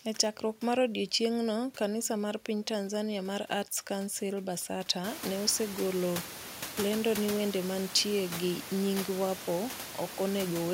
E chakruok mar odiechieng'no, kanisa mar piny Tanzania mar Arts Council (Basata), ne osegolo lendo ni wende mantie gi nying Wapo ok onego